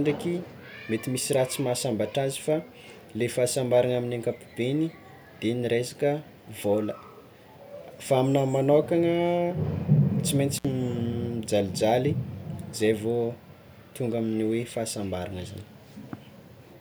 ndraiky mety misy raha tsy mahasambatra azy fa le fahasambarana amin'ny ankapobeny de ny resaka vôla fa amanah magnokana tsy maintsy mijalijaly zay vao tonga amin'ny fahasambarany zany.